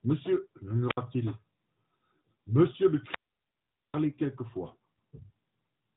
Monsieur, murmura-t-il, Monsieur de quelquefois.